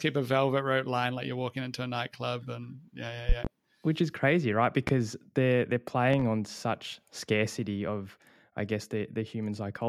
keep a velvet rope line like you're walking into a nightclub and yeah, yeah, yeah which is crazy, right? Because they're they're playing on such scarcity of, I guess, the the human psychology.